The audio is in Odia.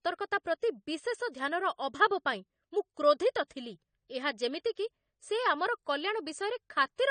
ସତର୍କତା ପ୍ରତି ବିଶେଷ ଧ୍ୟାନର ଅଭାବ ପାଇଁ ମୁଁ କ୍ରୋଧିତ ଥିଲି। ଏହା ଯେମିତି କି ସେ ଆମର କଲ୍ୟାଣ ବିଷୟରେ ଖାତିର